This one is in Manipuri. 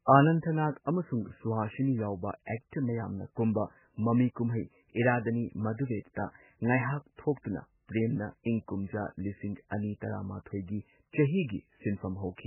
ꯑꯅꯟꯊ ꯅꯥꯒ ꯑꯃꯁꯨꯡ ꯁꯨꯍꯁꯤꯅꯤ ꯌꯥꯎꯕ ꯑꯦꯛꯇꯔ ꯃꯌꯥꯝꯅ ꯀꯨꯝꯕ ꯃꯃꯤꯀꯨꯝꯍꯩ ꯏꯔꯥꯗꯅꯤ ꯃꯗꯨꯚꯦꯗ ꯉꯥꯢꯍꯥꯛ ꯊꯣꯛꯇꯨꯅ ꯄ꯭ꯔꯦꯝꯅ ꯏꯪ ꯀꯨꯝꯖꯥ ꯂꯤꯁꯤꯡ ꯑꯅꯤ ꯇꯔꯥꯃꯥꯊꯣꯏꯒꯤ ꯆꯍꯤꯒꯤ ꯁꯤꯟꯐꯝ ꯍꯧꯈꯤ꯫